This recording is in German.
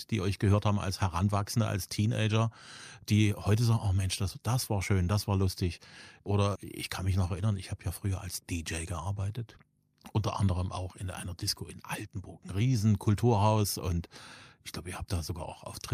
die euch gehört haben als Heranwachsende, als Teenager, die heute sagen, oh Mensch, das, das war schön, das war lustig. Oder ich kann mich noch erinnern, ich habe ja früher als DJ gearbeitet. Unter anderem auch in einer Disco in Altenburg, ein riesen und ich glaube, ihr habt da sogar auch Auftritte